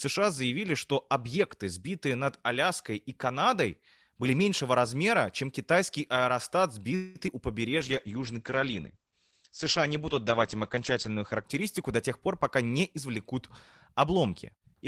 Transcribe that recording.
США заявили, что объекты, сбитые над Аляской и Канадой, были меньшего размера, чем китайский аэростат, сбитый у побережья Южной Каролины. США не будут давать им окончательную характеристику до тех пор, пока не извлекут обломки. И